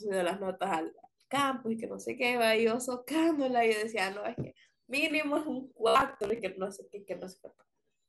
subido las notas al campo y que no sé qué, va y yo socándola y yo decía, no, es que mínimo es un 4 y que no sé qué, que no sé qué.